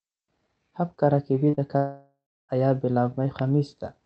Habka rakibida ayaa bilaabmay Khamiista.